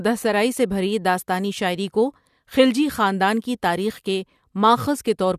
مدح سرائی سے بھری داستانی شاعری کو خلجی خاندان کی تاریخ کے ماخذ کے طور